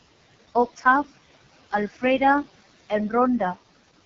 Octave Alfreda and Ronda